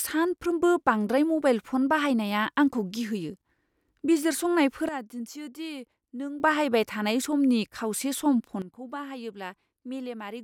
सानफ्रोमबो बांद्राय mobile phone बाहायनाया आंखौ गिहोयो। बिजिरसंनायफोरा दिन्थियो दि नों बाहायबाय थानाय समनि खावसे सम फ'नखौ बाहायोब्ला मेलेमारि